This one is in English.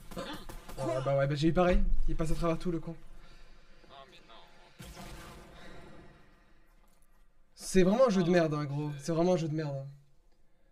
oh, Bah ouais, bah j'ai eu pareil. Il passe à travers tout, le con. C'est vraiment un jeu de merde, hein, gros. C'est vraiment un jeu de merde. Hein.